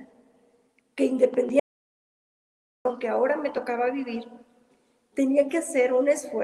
que independientemente que ahora me tocaba vivir, tenía que hacer un